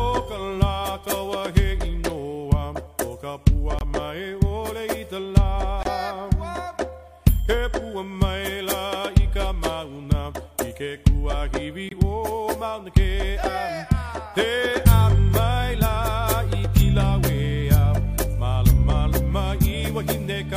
Kapua mai o le te la He pua mai la i ka mauna I ke kua hiwi o mauna ke am Te am mai la i ki la wea Mala mala ma i wahi ne